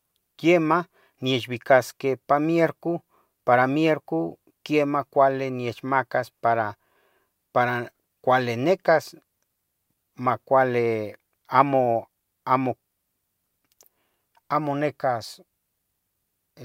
quiemah nechbicasque pa miercu, para miercu quiemah cuali nechmacas para, para cuali nicas, macuali amo, amo, amo nicas,